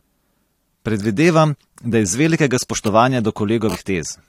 Predvidevam, da iz velikega spoštovanja do kolegovih tez.